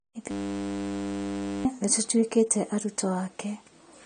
Naithuĩ nĩtũtuĩkĩte arutwo ake